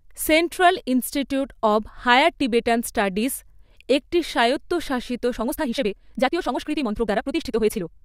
Central Institute of Higher Tibetan Studies একটি স্বায়ত্তশাসিত সংস্থা হিসেবে জাতীয় সংস্কৃতি মন্ত্রক দ্বারা প্রতিষ্ঠিত হয়েছিল।